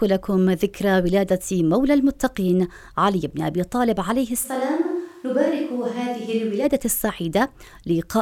لكم ذكرى ولادة مولى المتقين علي بن أبي طالب عليه السلام نبارك هذه الولادة السعيدة لقائد